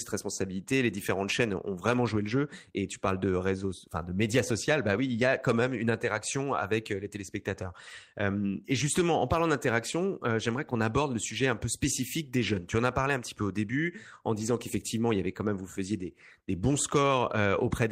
cette responsabilité, les différentes chaînes ont vraiment joué le jeu, et tu parles de réseaux, enfin de médias sociaux, bah oui, il y a quand même une interaction avec les téléspectateurs. et justement, en parlant d'interaction, j'aimerais qu'on aborde le sujet un peu spécifique des jeunes. Tu en as parlé un petit peu début, en disant qu'effectivement, il y avait quand même, vous faisiez des, bons scores euh, auprès